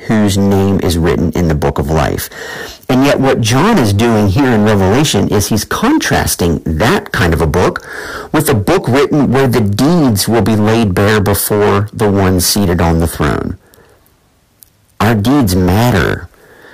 whose name is written in the Book of Life. And yet what John is doing here in Revelation is he's contrasting that kind of a book with a book written where the deeds will be laid bare before the one seated on the throne. Our deeds matter